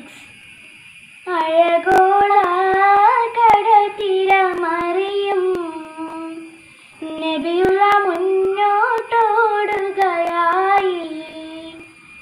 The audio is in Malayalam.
സിക്സ് അഴകോള കടത്തിരമറിയും നബിയുള്ള മുന്നോട്ടോടുകയായി